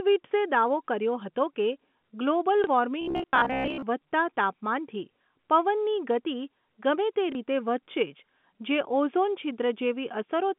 પર્લવિટ્ઝે દાવો કર્યો હતો કે ગ્લોબલ વોર્મિંગને કારણે વધતા તાપમાનથી પવનની ગતિ ગમે તે રીતે વધશે જ, જે ઓઝોન છિદ્ર જેવી અસરો